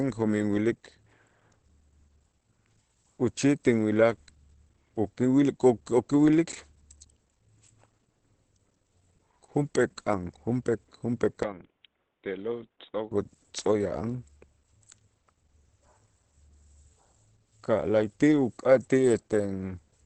jo'mij inwilik uchij tinwilaj ukiwi ukiwilik junp'ee kan junpee junp'ee kan te'lo' tzo- tzoya'an ka' la'ayti' uk'atij este